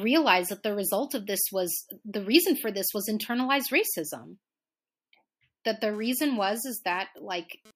realized that the result of this was the reason for this was internalized racism. That the reason was is that like